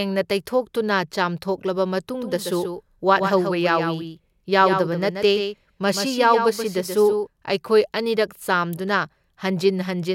ꯇꯩꯊꯣꯛꯇꯨꯅ ꯆꯥꯝꯊꯣꯛꯂꯕ ꯃꯇꯨꯡꯗꯁꯨ ꯋꯥꯠꯍꯧꯕ ꯌꯥꯎꯏ, ꯌꯥꯎꯗꯕ ꯅꯠꯇꯦ, ꯃꯁꯤ ꯌꯥꯎꯕꯁꯤꯗꯁꯨ ꯑꯩꯈꯣꯏ ꯑꯅꯤꯔꯛ ꯆꯥꯝꯗꯨꯅ ꯍꯟꯖꯤꯟ ꯍꯟꯖꯤꯟꯅ